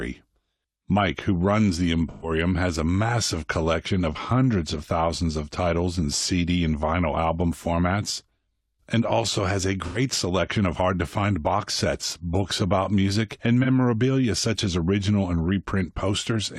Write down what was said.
Mike, who runs the Emporium, has a massive collection of hundreds of thousands of titles in CD and vinyl album formats and also has a great selection of hard to find box sets, books about music, and memorabilia such as original and reprint posters